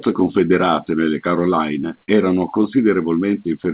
confederate nelle Caroline erano considerevolmente